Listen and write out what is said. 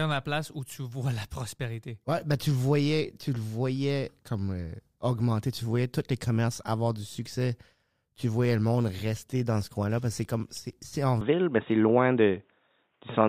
la place où tu vois la prospérité. Ouais, ben tu voyais, tu le voyais comme euh, augmenter, tu voyais tous les commerces avoir du succès, tu voyais le monde rester dans ce coin-là parce que c'est comme c'est en ville, mais c'est loin de